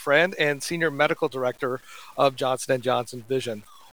friend and senior medical director of Johnson & Johnson Vision.